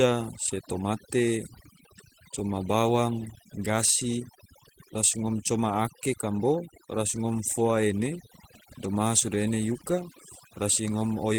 rica, se tomate, coma bawang, gasi, rasi ngom coma ake kambo, rasi ngom foa ene, domaha sodo ena yuka, rasi ngom oyo